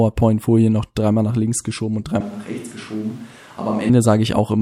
PowerPoint-Folie noch dreimal nach links geschoben und dreimal nach rechts geschoben. Aber am Ende sage ich auch immer,